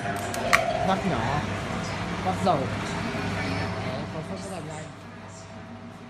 bắt nhỏ bắt dầu có công rất là nhanh